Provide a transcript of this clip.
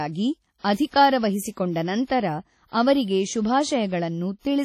ಅಧಿಕಾರ ವಹಿಸಿಕೊಂಡ ನಂತರ ಅವರಿಗೆ ಶುಭಾಶಯಗಳನ್ನು